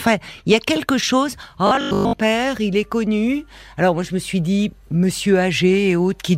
Enfin, il y a quelque chose. Oh, le grand-père, il est connu. Alors moi, je me suis dit, Monsieur âgé et autres qui